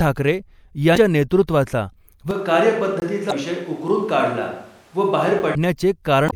ठाकरे यांच्या नेतृत्त्वाचा व कार्यपद्धतीचा विषय उकरून काढला व बाहेर पडण्याचे कारण